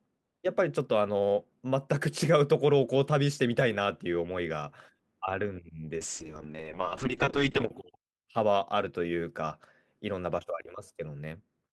やっぱりちょっとあの、全く違うところをこう旅してみたいなっていう思いがあるんですよね。まあ、アフリカといってもこう幅あるというか、いろんな場所ありますけどね。